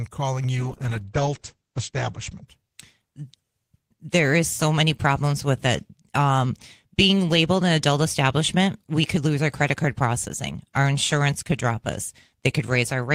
calling you an adult establishment? There is so many problems with it. Um, being labeled an adult establishment, we could lose our credit card processing. Our insurance could drop us. They could raise our